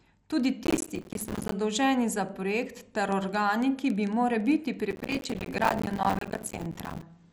Tudi tisti, ki smo zadolženi za projekt, ter organi, ki bi morebiti preprečili gradnjo novega centra.